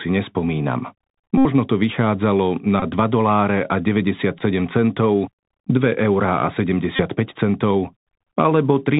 si nespomínam. Možno to vychádzalo na 2 doláre a 97 centov, 2 eurá a 75 centov, alebo